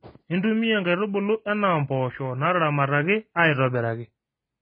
intumiya inkaitubulu enaa mboosho naataramataki aitobiraki